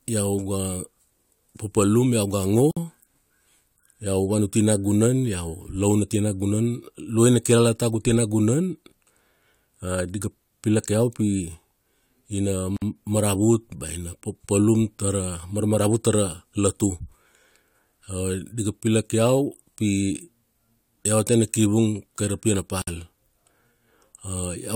iau ga, papalum iau ga ngo, iau vana uti nagunan, iau laun ati nagunan, luaina kilala tagu ati nagunan, di ga pilak iau pi, ina maravut bea ina papalum tara, marmaravut tara, latu. Di ga pilak iau pi, iau a tena kivung kai ra pianapal. Iau